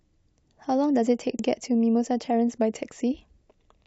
how long does it take get to Mimosa Terrace by taxi